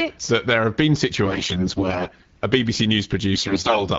that there have been situations where a BBC news producer has dialed up